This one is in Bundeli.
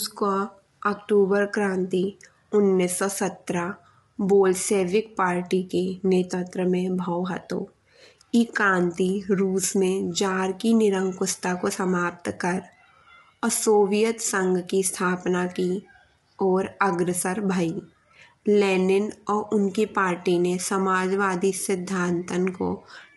को अक्टूबर क्रांति उन्नीस सौ सत्रह बोल्शेविक पार्टी की नेतृत्व में भावो हतो। ई क्रांति रूस में ज़ार की निरंकुशता को समाप्त कर और सोवियत संघ की स्थापना की और अग्रसर भई। लेनिन और उनकी पार्टी के समाजवादी सिद्धांतों को